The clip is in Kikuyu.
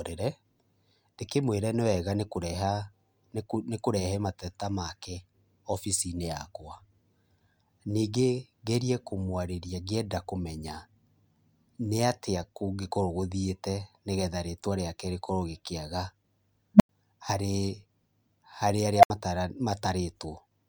ahorere. Ndĩkĩmwĩre nĩwega nĩkũreha nĩkũrehe mateta make obici-inĩ yakwa. Ningĩ ngerie kũmwarĩria ngĩenda kũmenya nĩatĩa kũngĩkorwo gũthiĩte nĩgetha rĩtwa rĩake rĩkorwo rĩkĩaga harĩ harĩ arĩa matarĩtwo